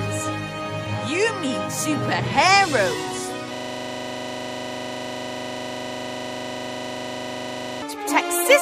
You mean superheroes? to protect Scissor